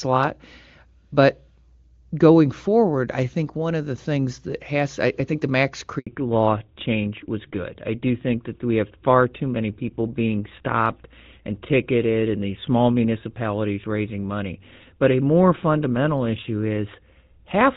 slot. But going forward, I think one of the things that has, I, I, think the Macks Creek law change was good. I do think that we have far too many people being stopped and ticketed and these small municipalities raising money. But a more fundamental issue is half